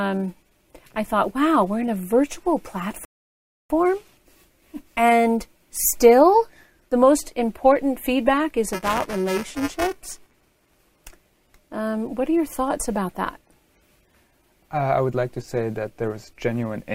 um, I thought, wow, we're in a virtual platform. And still, the most important feedback is about relationships. Um, what are your thoughts about that? Uh, I would like to say that there was genuine